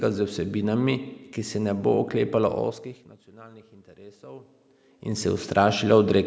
z vsebinami, ki se ne bo oklepala ozkih nacionalnih interesov in se ustrašila